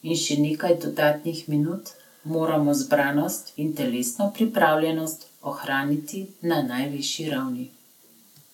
in še nekaj dodatnih minut moramo zbranost in telesno pripravljenost ohraniti na najvišji ravni.